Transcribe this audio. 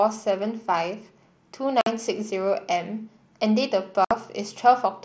seven five two nine six zero M and date of birth is twelfth